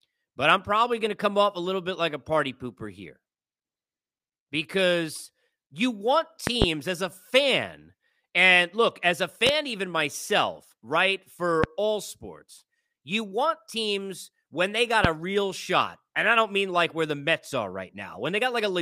but I'm probably going to come off a little bit like a party pooper here because you want teams as a fan. And look, as a fan, even myself, right? For all sports, you want teams when they got a real shot. And I don't mean like where the Mets are right now, when they got like a